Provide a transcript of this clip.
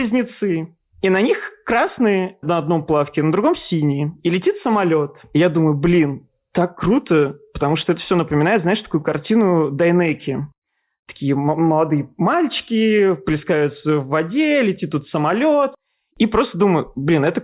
близнецы. И на них красные на одном плавке, на другом синие. И летит самолет. И я думаю, блин, так круто, потому что это все напоминает, знаешь, такую картину Дайнеки. Такие молодые мальчики плескаются в воде, летит тут самолет. И просто думаю, блин, это